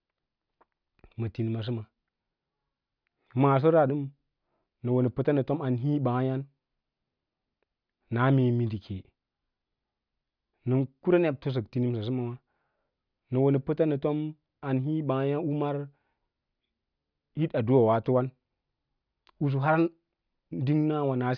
ma tini masəma, maasəra dən nə wo nə pəts, nə tom an trii ɓǎǎyan naa mee mindike nən kura neɓto sək tinimsa səma wǎ nə wo nə pəta tom an hííi ɓaãyan u mar hit adduꞌa waatowan usus har ɗing nawà naa